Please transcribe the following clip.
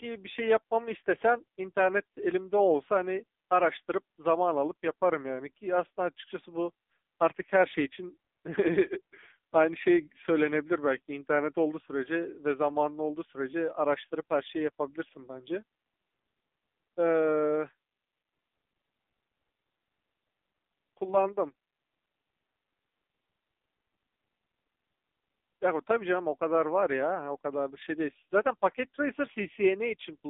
bir şey yapmamı istesen internet elimde olsa hani araştırıp zaman alıp yaparım yani ki aslında açıkçası bu artık her şey için aynı şey söylenebilir belki internet olduğu sürece ve zamanlı olduğu sürece araştırıp her şeyi yapabilirsin bence. Ee, kullandım. Ya tabii canım o kadar var ya o kadar da şey değil. Zaten Packet Tracer CCNA için